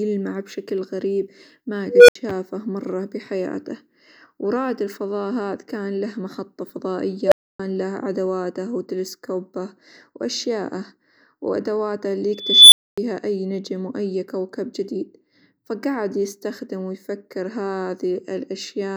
يلمع بشكل غريب ما شافه مرة بحياته، ورائد الفظاء هذا كان له محطة فظائية، وكان له أدواته، وتلسكوبه، وأشياءه، وأدواته اللي فيها أي نجم، وأي كوكب جديد، فقعد يستخدم ويفكر هذه الأشياء